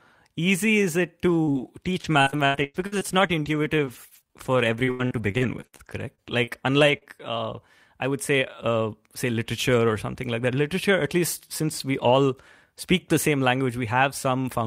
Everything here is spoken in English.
easy is it to teach mathematics because it's not intuitive for everyone to begin with, correct? Like unlike uh, I would say, uh, say literature or something like that. Literature, at least since we all speak the same language, we have some